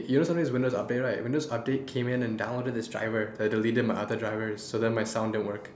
you know sometimes windows update right windows update came in and downloaded this driver that deleted my other drivers so then my sound didn't work